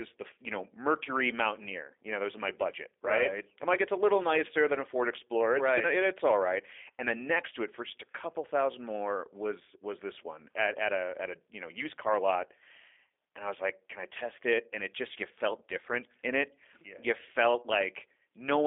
the, you know, Mercury Mountaineer. You know, those in my budget, right? right? I'm like, it's a little nicer than a Ford Explorer. It's, right. gonna, it's all right. And then next to it for just a couple thousand more was was this one at, at a at a, you know, used car lot and I was like, "Can I test it?" And it just you felt different in it. Yes. You felt like no one